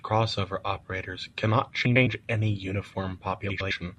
crossover operators cannot change any uniform population.